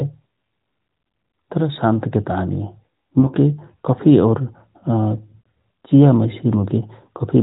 तर शान्तके ताँहि चिया और कफि मैसे मोके कफि